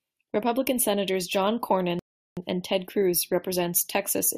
Republican Senators John Cornyn and Ted Cruz represents Texas